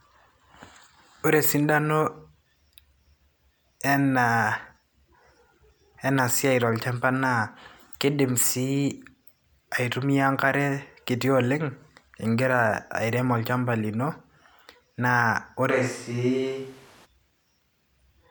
Ore esidano ena, ena siai tolchamba naa kidim sii aitumia enkare kiti oleng ingira airem olchamba lino naa ore siiindaikin